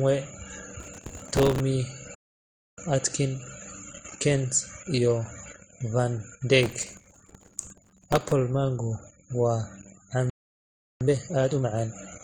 Tommy Atkins, Kent iyo Van Dyke. Apple mango waa cambe aad u macaan